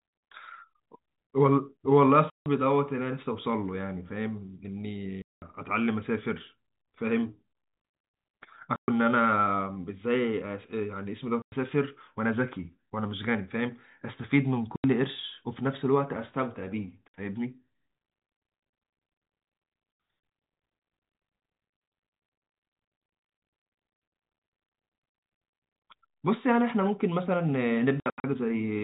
وال... والله يا صاحبي دوت اللي انا نفسي اوصل له يعني فاهم اني اتعلم اسافر فاهم اكون انا ازاي أس... يعني اسمه دوت اسافر وانا ذكي وانا مش غني فاهم استفيد من كل قرش وفي نفس الوقت استمتع بيه فاهمني بص يعني احنا ممكن مثلا نبدا بحاجه زي